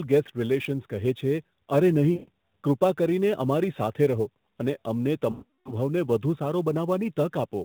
Guest relations કહે છે, અરે નહીં... કૃપા કરીને અમારી સાથે રહો અને અમને અનુભવને વધુ સારો બનાવવાની તક આપો.